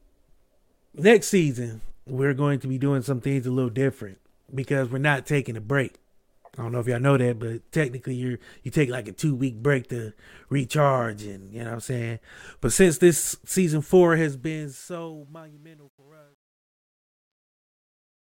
next season, we're going to be doing some things a little different because we're not taking a break. I don't know if y'all know that, but technically you are you take like a two week break to recharge and you know what I'm saying. But since this season four has been so monumental for us with the sponsorships